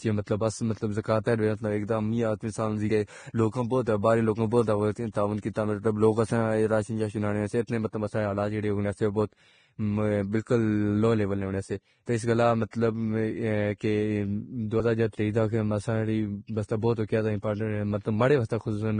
مطلب اس مطلب سے کہ ان لوکوں بہت باری لوگوں بہت سارے لوگ سننے والے نہیں ہیں۔ اتنے مطلب سارے حالات بہت بلکل لاؤ لیویز میں سے صرف مطلب یہ ہے کہ دو ہزار تائیس کے میں بہت کیا تھا۔ پارٹنر ہے۔ مطلب ہمارے مطلب